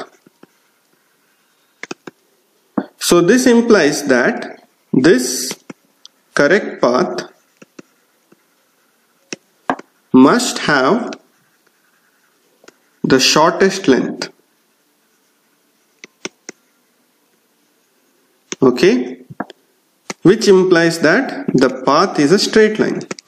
so this implies that this correct path must have the shortest length okay which implies that the path is a straight line